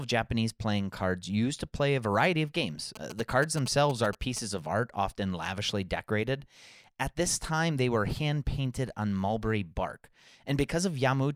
of Japanese playing cards used to play a variety of games. Uh, the cards themselves are pieces of art, often lavishly decorated, at this time, they were hand painted on mulberry bark, and because of Yamauchi's